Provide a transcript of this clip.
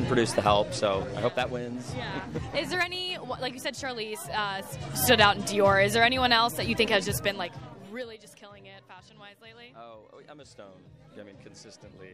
produced The Help, so I hope that wins. Yeah. is there any, like you said, Charlize uh, stood out in Dior. Is there anyone else that you think has just been like really just killing it fashion-wise lately? Oh, oh Emma Stone. I mean, consistently,